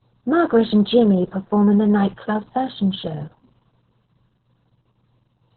Margaret and Jimmy perform in the nightclub fashion show.